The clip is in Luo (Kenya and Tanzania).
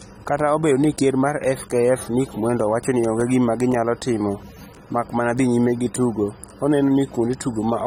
Kata obedo ni ker mar FKF Nick Mwendwa wacho ni onge gima ginyalo timo mak mana dhi nyime gi tugo, oneno ni kuonde tugo ma